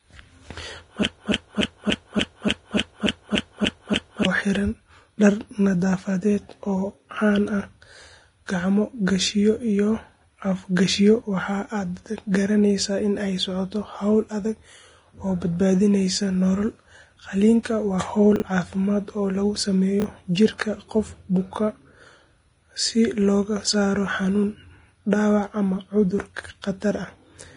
Markaad oo xiran dhar nadaafadeed oo caddaan ah, gacmo gashiyo iyo af gashiyo, waxa aad garaneysaa in ay socoto hawl adag oo badbaadinaysa nolol. Qalliinka waa hawl caafimaad oo lagu sameeyo jirka qof buka si looga saaro xanuun, dhaawac ama cudur khatar ah.